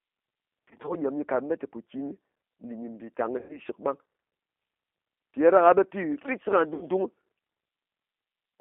mpìteko gyemi, nyɨ kat met kɨ pokinɨ nɗin kɨ mbìtàng kɨni shɨk ɓang. Mpì ɗa ɗak-a ɓe pì rit shɨk ngàn dung-dung,